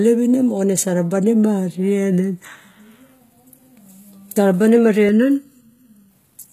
lep ine maxa ne